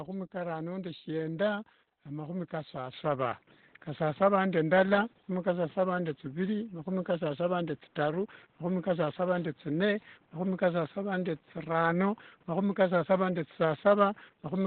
makhumi karano ndeshienda, emakhumi kesasava, kesasava ndendala, kesasava nde thiviri, makhumi kesasava nde thidaru, makhumi kesasava nde thine makhumi kesasava nde thirano, makhumi kesasava